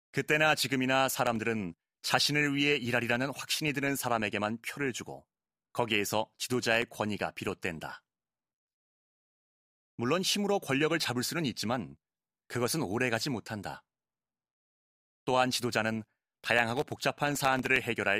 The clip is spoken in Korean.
그때나 지금이나 사람들은 자신을 위해 일하리라는 확신이 드는 사람에게만 표를 주고 거기에서 지도자의 권위가 비롯된다. 물론 힘으로 권력을 잡을 수는 있지만 그것은 오래 가지 못한다. 또한 지도자는 다양하고 복잡한 사안들을 해결할